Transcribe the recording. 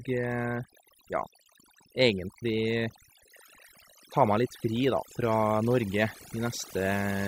ja, egentlig ta meg litt fri, da, fra Norge, de neste